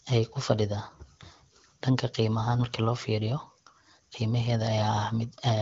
ay kufadhidaa, danka qiima ahaan marka loo firiyo qiimaheeda ayaa ah mid